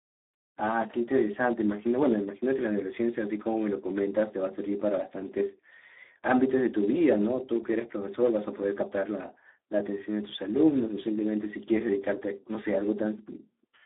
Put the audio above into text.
Ah, qué interesante, imagino, bueno, imagino que la neurociencia, así como me lo comentas, te va a servir para bastantes ámbitos de tu vida, ¿no? Tú que eres profesor vas a poder captar la, la atención de tus alumnos, o simplemente si quieres dedicarte a, no sé, algo tan,